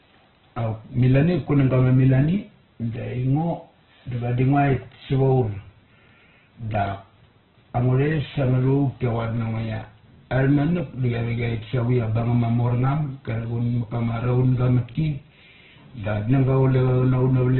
Auk milani kunanga ma milani da vadi nguait savaur. Dak angnugu thais angngathuchouk kia var na ngoia, atha nanuk da chia ve chia thet sa vi ia bungngum mamor ngum, kia thu chun ma kama araun ga mut ki sa naung ga chule cha chana una vlek